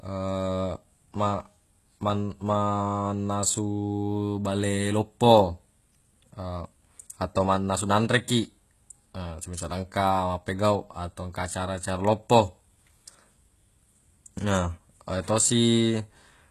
ma- mannasu bale loppo atau mannasu nanre kiq semisal engka mappegauq atau engka acara-acara loppo na tosi